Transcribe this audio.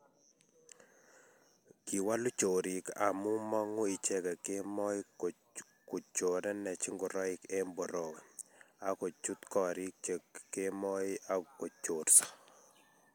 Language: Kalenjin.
kiwolu chorik amu mong'u icheke kemoi kuchorenech ngoroik eng' borowe aku chut koriik cho kemoi aku chorso